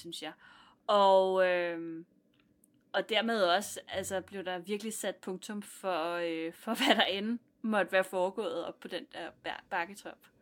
synes jeg. Og, øhm, og dermed også altså, blev der virkelig sat punktum for, øh, for hvad der end måtte være foregået op på den der bakketop.